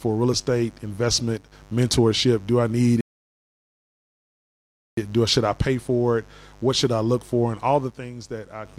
for real estate investment mentorship. Do I need it? Do I should I pay for it? What should I look for? And all the things that I can